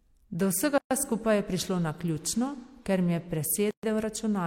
Do vsega skupaj je prišlo naključno, ker mi je presedel